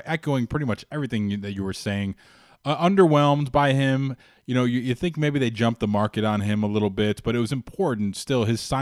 echoing pretty much everything that you were saying. Uh, underwhelmed by him. You know, you, you think maybe they jumped the market on him a little bit, but it was important. Still, his